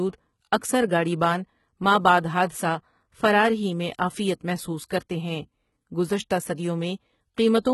اکثر گاڑی بان ما بعد حادثہ فراری ہی میں عافیت محسوس کرتے ہیں گزشۃ صدیوں میں قیمتوں